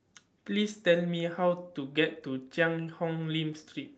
Please Tell Me How to get to Cheang Hong Lim Street